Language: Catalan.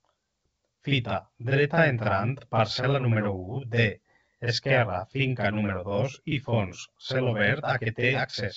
Fita: dreta entrant, parcel·la número u D; esquerra, finca número dos i fons, celobert a què té accés.